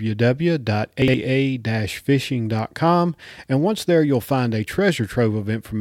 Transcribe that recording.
www.aa-fishing.com, and once there, you'll find a treasure trove of